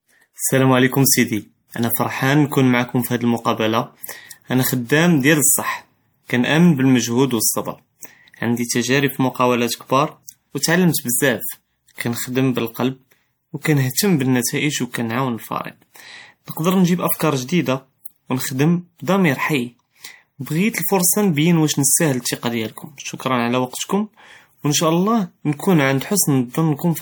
שלום עליכם סידי, אנא פרחן נكون מעאכם פהאד אלמקאבלה, אנא חדאם דיאל בסחה, קינאמן בלהמג'הוד ואלצ'בר, עזדי תג'ארב פמקאבלאת כבאר ותעלמת בזאף, קינחדם בלב וכנאתם בנתאייג וכנעוון אלפريق, נקדר נג'יב אפקאר ג'דידה ונחדם בדמיר חי, בג'ית אלפורסה נבין ואש נסתאהל אלתיקה דיאלכום, שכרן עלא וקטכום ו אינשאאללה נكون ענד חסן דנקום